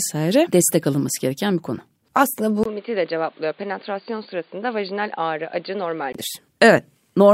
vesaire destek alınması gereken bir konu. Aslında bu miti de cevaplıyor. Penetrasyon sırasında vajinal ağrı acı normaldir. Evet